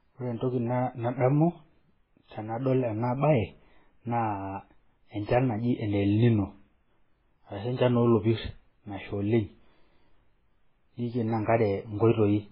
ore entoki nadamu tenadol enabae naa enchan naji ene lino ashu enchan oo lopir nasha oleng', nikenoo enkare inkoitoi